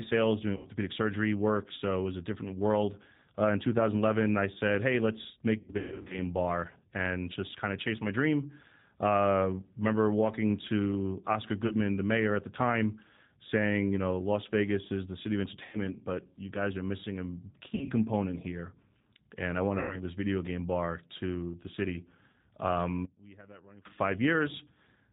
sales, doing orthopedic surgery work, so it was a different world. Uh, in 2011, I said, "Hey, let's make a video game bar," and just kind of chase my dream. Uh, remember walking to Oscar Goodman, the mayor at the time, saying, "You know, Las Vegas is the city of entertainment, but you guys are missing a key component here, and I want to this video game bar to the city." Um, we had that running for five years.